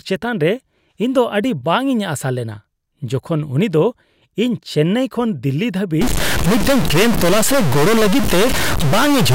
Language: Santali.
ᱪᱮᱛᱟᱱ ᱨᱮ ᱤᱧ ᱫᱚ ᱟᱹᱰᱤ ᱵᱟᱝ ᱤᱧ ᱟᱥᱟᱣ ᱞᱮᱱᱟ, ᱡᱚᱠᱷᱚᱱ ᱩᱱᱤ ᱫᱚ ᱤᱧ ᱪᱮᱱᱱᱟᱭ ᱠᱷᱚᱱ ᱫᱤᱞᱞᱤ ᱫᱷᱟᱹᱵᱤᱡ ᱢᱤᱫᱴᱟᱝ ᱴᱮᱨᱮᱱ ᱛᱚᱞᱟᱥ ᱨᱮ ᱜᱚᱲᱚ ᱞᱟᱹᱜᱤᱫ ᱛᱮ ᱵᱟᱝ ᱮ